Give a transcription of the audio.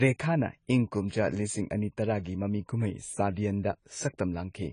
ꯔꯦꯈꯥꯅ ꯏꯪ ꯀꯨꯝꯖꯥ ꯂꯤꯁꯤꯡ ꯑꯅꯤ ꯇꯔꯥꯒꯤ ꯃꯃꯤ ꯀꯨꯝꯍꯩ ꯁꯗꯤꯌꯥꯟꯗ ꯁꯛꯇꯝ ꯂꯥꯡꯈꯤ꯫